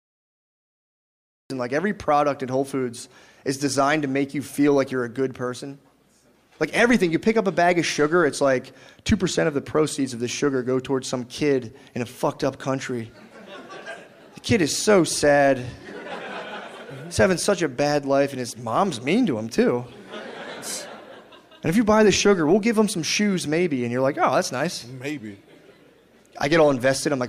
Like every product at Whole Foods is designed to make you feel like you're a good person. Like everything, you pick up a bag of sugar, it's like 2% of the proceeds of the sugar go towards some kid in a fucked up country. The kid is so sad. He's having such a bad life, and his mom's mean to him, too. And if you buy the sugar, we'll give him some shoes, maybe. And you're like, oh, that's nice. Maybe. I get all invested. I'm